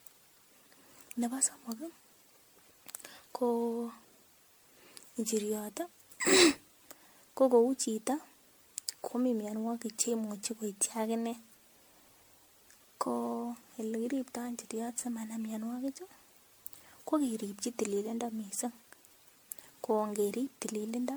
nebo somok ii, ko njiriot ii ko kou chito komi mionwogik cheimuchi koityi akine, ko ele kiriptoi njioriot simanam mionwogichu, ko keripchi tililndo mising, ko ngerip tililindo